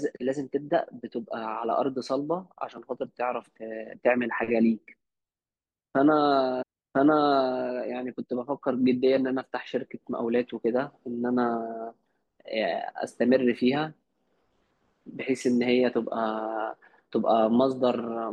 لازم تبدا بتبقى على ارض صلبه عشان خاطر تعرف ت- تعمل حاجه ليك فانا يعني كنت بفكر جديا ان انا افتح شركه مقاولات وكده ان انا آه، استمر فيها بحيث ان هي تبقى تبقى مصدر